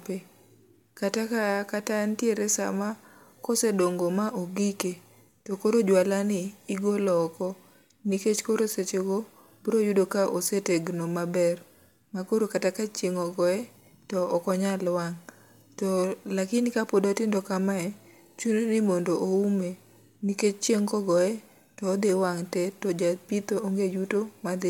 kata ka kata nitiere sa ma kosedongo ma ogike, to koro juala ni igolo oko. Nikech koro seche go biro yudo ka ose tegno maber. Ma koro kata ka chieng' ogoe to ok onyal wang'. To lakini ka pod otindo kamae, chuno ni mondo oume, nikech chieng' ka ogoe, to odhi wang' te, to ja pitho onge yuto ma dhi